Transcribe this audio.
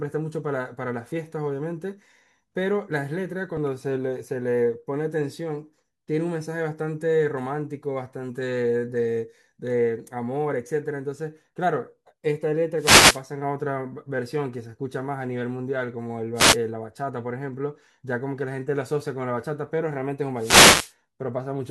presta mucho para, para las fiestas, obviamente, pero las letras, cuando se le, se le pone atención, tiene un mensaje bastante romántico, bastante de, de amor, etcétera. Entonces, claro, esta letra cuando la pasan a otra v- versión que se escucha más a nivel mundial, como el, ba- eh, la bachata, por ejemplo, ya como que la gente la asocia con la bachata, pero realmente es un vallenato, pero pasa mucho.